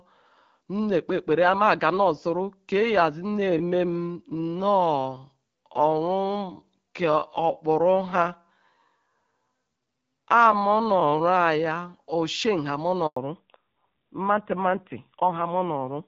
nne ekpe ekpere noh muga nu osuru nkeh nnazi neh emeh nno owu keh okpuru nha ah meno oru ayah oshie nha meno-oru nmati nha mmo oru